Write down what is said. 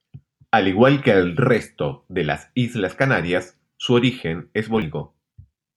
Al igual que el resto de las islas Canarias, su origen es volcánico.